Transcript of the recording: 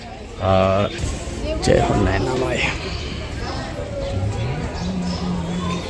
और जय हो नैना माई